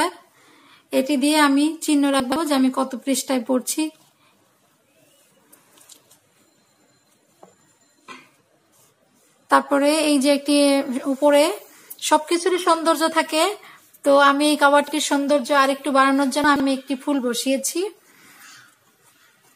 এটি দিয়ে আমি চিহ্ন রাখবো যে আমি কত পৃষ্ঠায় পড়ছি তারপরে এই যে একটি উপরে সব কিছুরই সৌন্দর্য থাকে তো আমি এই কাভারটির সৌন্দর্য আরেকটু বাড়ানোর জন্য আমি একটি ফুল বসিয়েছি